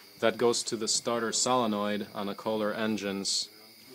That goes to the starter solenoid on the Kohler engines.